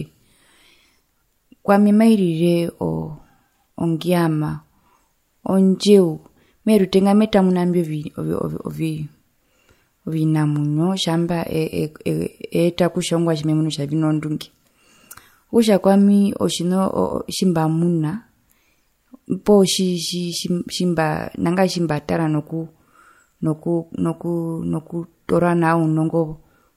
kwami mairire o ngeama ondjeu mehee rutenga metamuna imbi vyo oo ovinamwinyo tjaamba ee e eta kutja ongwae tjimemunu kutja vino zondunge, okutja kwami otjina tjimbamuna poo tji tji tji nangae tjimbatara nokuu noku noku nku noku toora nao unongo